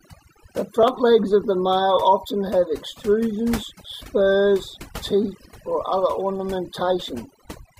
The front legs of the male often have extrusions, spurs, teeth, or other ornamentation.